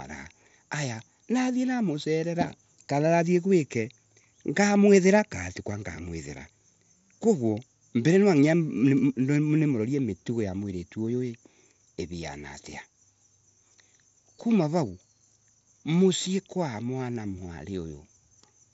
haya nathii na mucerera. kana nathii gwike, ngamwithira kaa tiko ngamwitira, koguo no mb mbere nwanginya nimurorie mitugo ya mwiritu huyo I iviana atia Kuna rau, mucii kwa a mwanamwari uyu